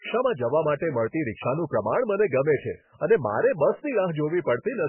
રિક્ષામાં જવા માટે મળતી રિક્ષાનું પ્રમાણ મને ગમે છે અને મારે બસની રાહ જોવી પડતી